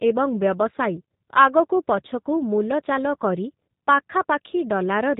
ଏବଂ ବ୍ୟବସାୟୀ ଆଗକୁ ପଛକୁ ମୂଲଚାଲ କରି ପାଖାପାଖି ଡଲାରରେ